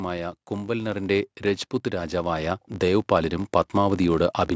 കുംഭൽനറിൻ്റെ രജ്പുത് രാജാവായ ദേവ്പാലിനും പത്മാവതിയോട്